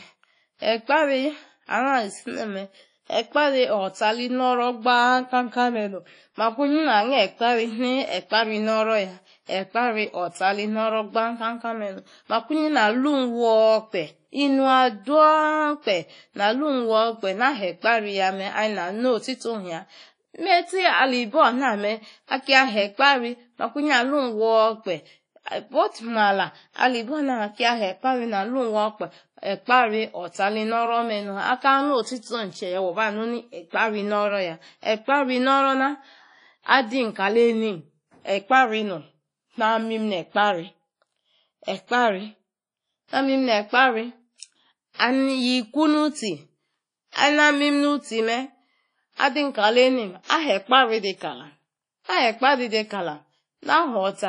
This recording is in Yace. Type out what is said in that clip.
ekpari ana ali sina me. Ekpari otche ali noro gba kan kan me nom. Makunyi ndagoor ekpari ne ekpari ni ekpari noro ya. Ekpari otcha ali noto gban kan kan me nom. Mankunyi na luun woor kpe inuang dang kpe. Na he ekpari ya me, alei na no otchi tchi ong ya me. Neitchi alibor na me, akiya he ekpari makuinyi alung woor kpe. Both imala ali boor na me, aki ya he ekpari na me aki ya he ekpari na lung woor kpe. Ekpari, otcha ali noro me nom. Akaa nu otchi chong kie ya, wa ba mu ne ekpari inoroya. Ekpari noru na, adi kali einim ekpari nom, na mim nekpari. Ekpari-na min ne kpari and yi ku nu tsi. Alei na mim nu tsi me adim ka li einim aba he. Ekpari dei ka la mi na hoor otcha